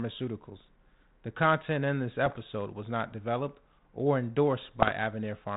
Pharmaceuticals. The content in this episode was not developed or endorsed by Avanir